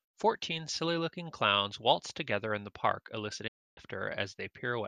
Fourteen silly looking clowns waltzed together in the park eliciting laughter as they pirouetted.